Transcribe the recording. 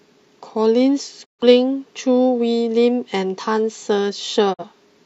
Colin Schooling Choo Hwee Lim and Tan Ser Cher